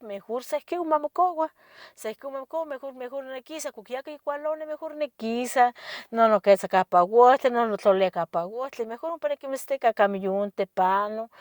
mejor sa ihquiu mamocaua, sa ihquiu mamocau mejor mejor niquisa quiyac, yaque cualoni mejor niquisa, nonoquitza campa uhtli, nonotlalia campa uhtli, mejor ompa niquimitztica cami yuntipanoh